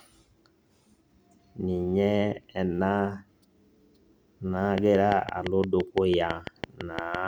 ninye ena nagira alo dukuya